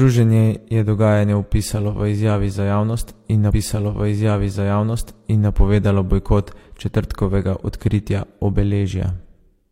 Združenje je dogajanje opisalo v izjavi za javnost in napovedalo bojkot četrtkovega odkritja obeležja.